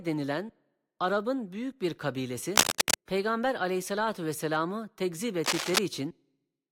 denilen Arap'ın büyük bir kabilesi Peygamber aleyhissalatu vesselamı tekzip ettikleri için